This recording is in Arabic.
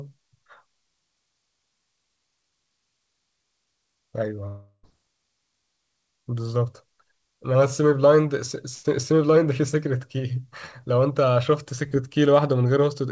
ايوه بالظبط انما السيمي بلايند س- س- السيمي بلايند فيه سيكريت كي لو انت شفت سيكريت كي لوحده من غير هوستد